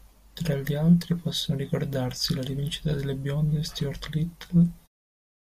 Tra gli altri possono ricordarsi La rivincita delle bionde, Stuart Little, A Foreign